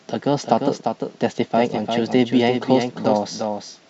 the girl started testifying on Tuesday behind closed doors